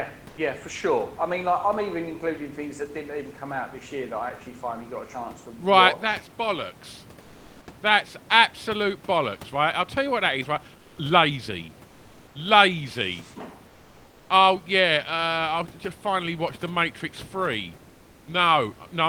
yeah, for sure. I mean, like, I'm even including things that didn't even come out this year that I actually finally got a chance to. Right, watch. that's bollocks. That's absolute bollocks, right? I'll tell you what that is, right? Lazy, lazy. Oh yeah, uh, I'll just finally watch The Matrix Three. No, no,